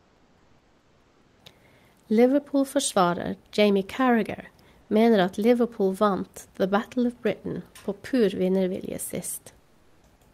Liverpool-forsvarer Jamie Carragher mener at Liverpool vant «The Battle of Britain» på pur vinnervilje sist.